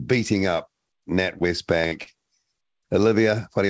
beating up West Bank. Olivia, what do you